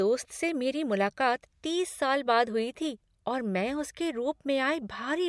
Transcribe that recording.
दोस्त से मेरी मुलाक़ात तीस साल बाद हुई थी और मैं उसके रूप में आए भारी